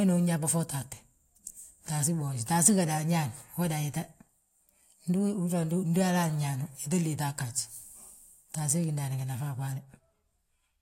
unyaa be fo utaaste. Taasi boonju, taasi gada a wuñaan ugada ayet, ndi halaa ññaan, yetin liita agaaj, taasí we gí ndaani ngi nafa a ɓaale.